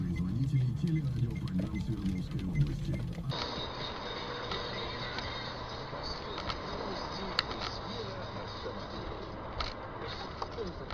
телерадиопрограмм Свердловской области. Спонсор